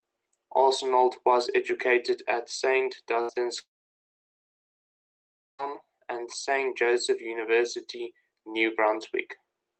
Arsenault was educated at Saint Dunstan's and Saint Joseph University, New Brunswick.